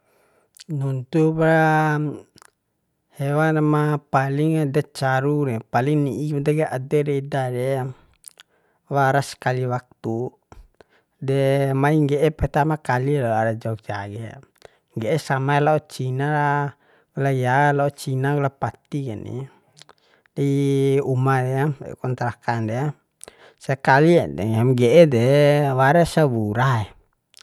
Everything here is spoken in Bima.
nuntup ra hewan ma paling da caru re palin ni'i poda kai ade eda re waras kali waktu de mai ngge'e petama kali ro ara jogja ke ngge'e samar lao cina ra la ya la'o cina ku la pati ede dei uma de kontrakan re sakali ede nggahim ngge'e de waras sawuraee